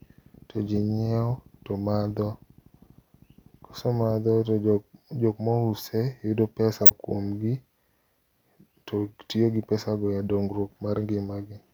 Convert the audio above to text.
,to ji nyiewo to madho kose madho to jok mo use yudo pesa kuom gi to tiyo gi pesa go e dongruok mar ngima gi